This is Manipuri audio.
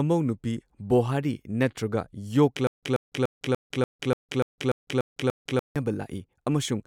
ꯃꯃꯧꯅꯨꯄꯤ ꯕꯣꯍꯔꯤ ꯅꯠꯇ꯭ꯔꯒ ꯌꯣꯛꯂꯕ ꯂꯩꯅꯕ ꯂꯥꯛꯏ ꯑꯃꯁꯨꯡ